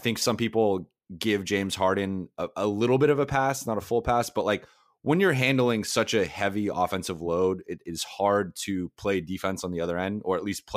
think some people give James Harden a, a, little bit of a pass, not a full pass, but like when you're handling such a heavy offensive load, it is hard to play defense on the other end or at least